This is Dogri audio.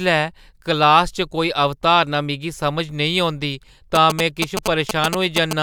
क्लासा च कोई अवधारणा मिगी समझ नेईं औंदी तां में किश परेशान होई जन्ना